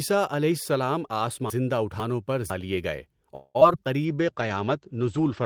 عیسٰی علیہ السلام آسمانوں پر زندہ اٹھا لئے گئے اور قریبِ قیامت نزول